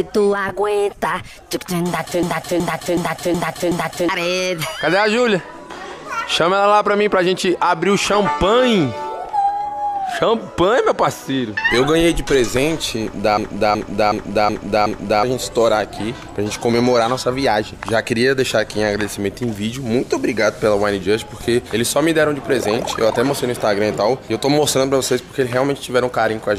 tu aguenta. Tu careta. Cadê a Júlia? Chama ela lá pra mim pra gente abrir o champanhe. Champanhe, meu parceiro. Eu ganhei de presente da gente estourar aqui, pra gente comemorar nossa viagem. Já queria deixar aqui em agradecimento em vídeo. Muito obrigado pela Wine Just, porque eles só me deram de presente. Eu até mostrei no Instagram e tal. E eu tô mostrando pra vocês porque eles realmente tiveram carinho com a